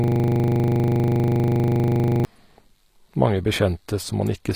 mange bekjente som man ikke